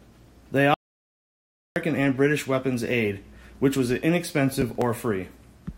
They American and British weapons aid, which was inexpensive or free.